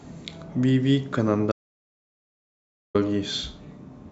Vivekananda Verghese